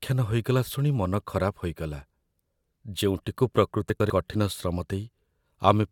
ହୋଇଗଲା ଶୁଣି ମନ ଖରାପ ହୋଇଗଲା, ଯେଉଁଟିକୁ ପ୍ରକୃତରେ କଠିନ ଶ୍ରମ ଦେଇ ଆମେ